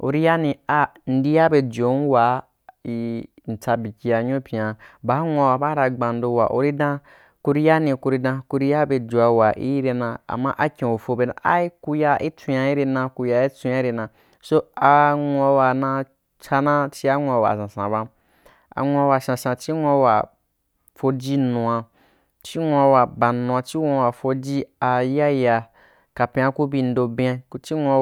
Uri yani aa m di ya be jom waa im tsa bikīa nyuu pyun'a baa nwua wa baa ra gbando wu urí dan uri yani kuri dan uri ya be joa wa ire na ama akyin ai ku ya itswin a ire na ku ya i tswinia ire na so anwuawa na tsana chia nwaawa sansan ba anwuawa sansan chi nwu awa foji nua chi nwuawa bannua chi nwuawa fojia iyayea kepyen a ku bi ndo ben ca ku chi nwuawa